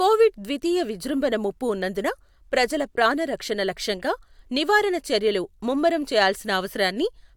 Covid ద్వితీయ విజృంభణ ముప్పు ఉన్నందున ప్రజల ప్రాణరక్షణ లక్ష్యంగా నివారణ చర్యలు ముమ్మరం చేయాల్సిన అవసరాన్ని